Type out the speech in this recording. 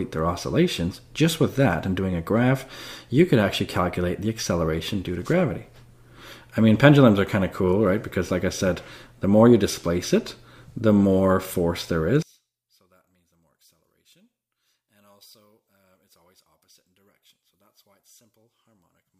their oscillations, just with that and doing a graph, you could actually calculate the acceleration due to gravity. I mean, pendulums are kind of cool, right? Because, like I said, the more you displace it, the more force there is. So that means the more acceleration. And also, uh, it's always opposite in direction. So that's why it's simple harmonic